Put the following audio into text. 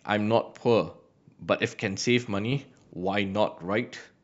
I'm not poor but if can save money why not right